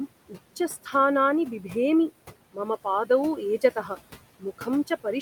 उच्चस्थानानि बिभेमि, मम पादौ एजतः, मुखं च